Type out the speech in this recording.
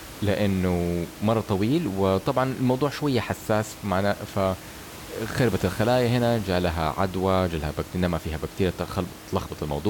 لأنه مرة طويل وطبعا الموضوع شوية حساس معنا ف خربت الخلايا هنا جالها عدوى جالها بكتيريا ما فيها بكتيريا تلخبط الموضوع